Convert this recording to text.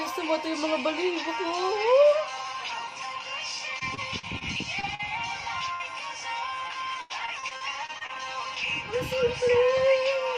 yung mga balibo ko. Ang simple.